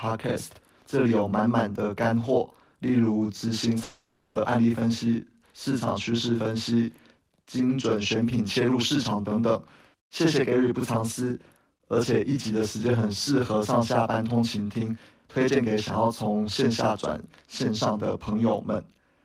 Podcast，这里有满满的干货。例如执行操案例分析、市场趋势分析、精准选品切入市场等等。谢谢 Gary 不藏私，而且一集的时间很适合上下班通勤听，推荐给想要从线下转线上的朋友们。